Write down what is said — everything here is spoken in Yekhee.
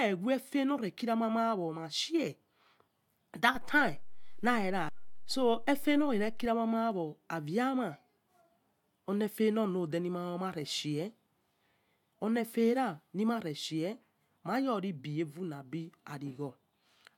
gere gwe eghe yhe sima she. That time efe wrekha mama wo aviama olefe no lode woli mama re she. Olefe rali ma re she ikho major liba aligwo